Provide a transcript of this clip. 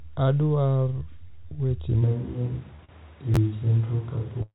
adwar weche manyien ewi chenro kapok